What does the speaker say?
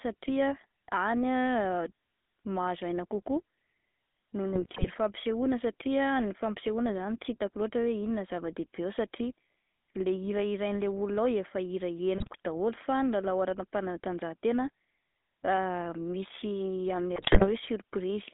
satria any mahazo aina kokoa noho ny mijery fampisehoana satria ny fampisehoana zany tsy hitako loatra hoe inona no zava-dehibe ao satria le hira hirain'ilay olona ao efa hira henoko daholo fa ny lalao aram-panatanjahatena misy amin'ny antsoina hoe siorprizy.